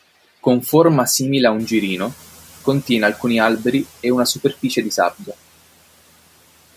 Con forma simile a un girino, contiene alcuni alberi e una superficie di sabbia.